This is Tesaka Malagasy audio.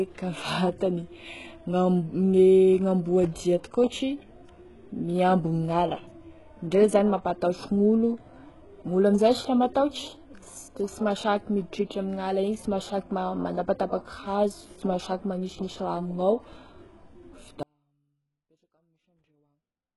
ka fa tany, gnamb- gne gn'amboa dia atokotry miabigny gnala, indreo zany mampatahotry gn'olo, gn'olo amin'izay sh laha matahotry sy te sy masaky miditriditra amign' ala igny sy mahasaky manapatapaky hazo sy mahasaky magnisignisy raha amignao fa da